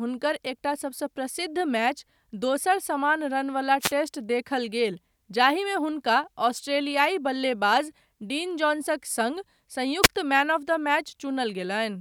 हुनकर एकटा सबसँ प्रसिद्ध मैच, दोसर समान रनवला टेस्ट देखल गेल जाहिमे हुनका ऑस्ट्रेलियाई बल्लेबाज डीन जोन्सक सङ्ग संयुक्त मैन आफ द मैच चुनल गेलनि।